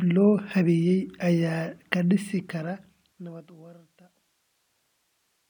loo habeeyay ayaa ka dhisi kara nabad waarta.